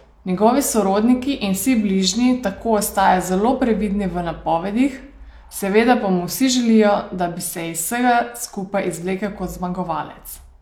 Njegovi sorodniki in vsi bližnji tako ostajajo zelo previdni v napovedih, seveda pa mu vsi želijo, da bi se iz vsega skupaj izvlekel kot zmagovalec.